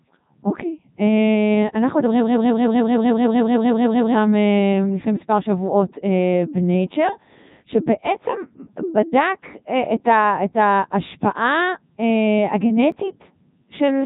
אוקיי. Okay. אה, uh, אנחנו מדברים שפורסם uh, לפני מספר שבועות uh, בנייצ'ר, שבעצם בדק uh, את, ה, את ההשפעה uh, הגנטית של,